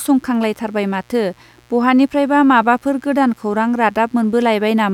गसंखांलाइथारबाय माथो बहानिफ्रायबा माबाफोर गोदान खौरां रादाब मोनबो लाइबाय नामा.